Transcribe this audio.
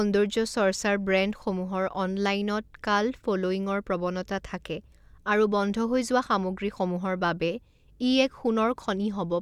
সৌন্দৰ্য্য চৰ্চাৰ ব্ৰেণ্ডসমূহৰ অনলাইনত কাল্ট ফ'ল'য়িঙৰ প্ৰৱণতা থাকে, আৰু বন্ধ হৈ যোৱা সামগ্ৰীসমূহৰ বাবে ই এক সোণৰ খনি হ'ব